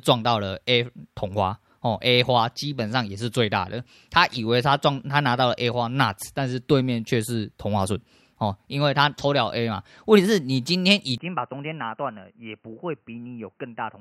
撞到了 A 同花。哦，A 花基本上也是最大的。他以为他撞他拿到了 A 花 nuts，但是对面却是同花顺哦，因为他抽了 A 嘛。问题是，你今天已经把中间拿断了，也不会比你有更大同